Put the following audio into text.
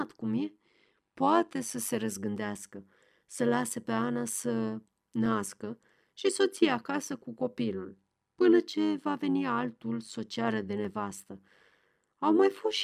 cum e, poate să se răzgândească, să lase pe Ana să nască și soția acasă cu copilul, până ce va veni altul să o ceară de nevastă. Au mai fost și